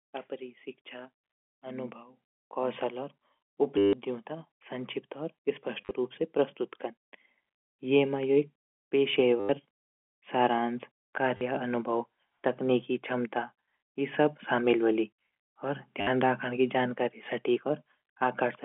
अपडी शिक्षा अनुभव और कौशल उपलब्धियों तै संक्षिप्त और स्पष्ट रूप से पस्तुत कन ये मा एक पेशेवर सारांश कार्य अनुभव तकनीकी क्षमता इ सब शामिल होली और ध्यान रखण कि जानकारी सटिक और आकर्षक